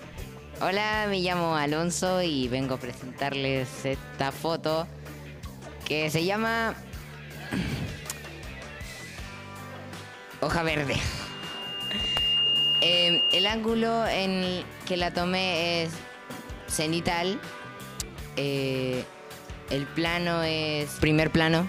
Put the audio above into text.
Hola, me llamo Alonso y vengo a presentarles esta foto que se llama hoja verde. Em, el ángulo en que la tomé es cenital. Eh, el plano es primer plano.